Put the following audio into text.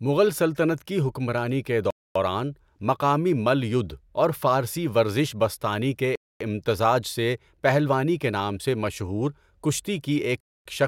مغل سلطنت کی حکمرانی کے دوران، مقامی مل یدھ اور فارسی ورزیش بستانی کے امتزج سے پہلوانی کے نام سے مشہور کشتی کی ایک شکل